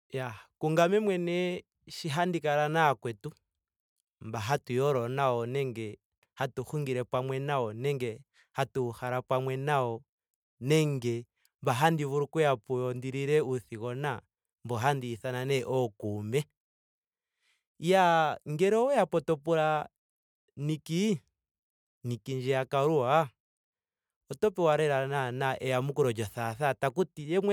Iyaa kungame mwene sho handi kala nayakwetu mba hatu yolo nayo nenge hatu hungile pamwe nayo nenge hatuu hala pamwe nayo nenge mba handi vulu okuya puyo ndi lile uuthigona mba handi iithana nee ookume. Iyaa ngele oweyapo to pula niki. Niki ndji ya kaluwa oto pewa lela naana eyamukulo lyothathana takuti ye